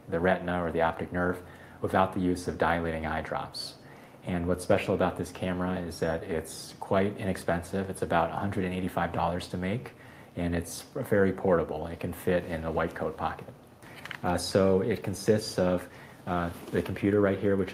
the retina or the optic nerve without the use of dilating eye drops. And what's special about this camera is that it's quite inexpensive. It's about $185 to make, and it's very portable. It can fit in a white coat pocket. Uh, so it consists of uh, the computer right here, which